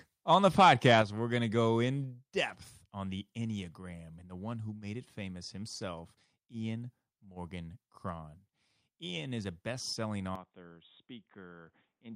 on the podcast, we're going to go in depth on the Enneagram and the one who made it famous himself, Ian Morgan Cron. Ian is a best selling author, speaker, and just